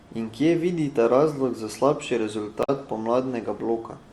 In kje vidita razlog za slabši rezultat pomladnega bloka?